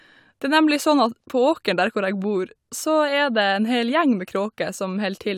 Det er nemlig sånn at på åkeren der hvor jeg bor, så er det en hel gjeng med kråker som held til